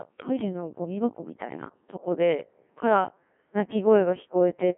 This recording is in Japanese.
トイレのゴミ箱みたいなとこでから泣き声が聞こえてって